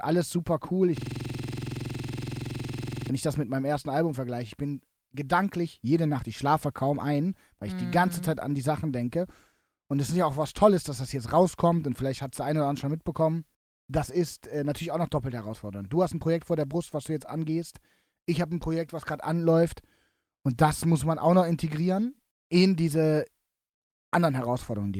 alles super cool, ich wenn ich das mit meinem ersten Album vergleiche, ich bin gedanklich jede Nacht, ich schlafe kaum ein, weil ich mhm. die ganze Zeit an die Sachen denke. Und es ist ja auch was Tolles, dass das jetzt rauskommt und vielleicht hat es der eine oder andere schon mitbekommen. Das ist äh, natürlich auch noch doppelt herausfordernd. Du hast ein Projekt vor der Brust, was du jetzt angehst. Ich habe ein Projekt, was gerade anläuft. Und das muss man auch noch integrieren in diese anderen Herausforderungen, die